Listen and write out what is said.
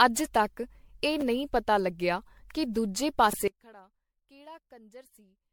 ਅੱਜ ਤੱਕ ਇਹ ਨਈ ਪਤਾ ਲੱਗਿਆ ਕੀ ਦੂਜੇ ਪਾਸੇ ਖੜ੍ਹਾ ਕਿਹੜਾ ਕੰਜਰ ਸੀ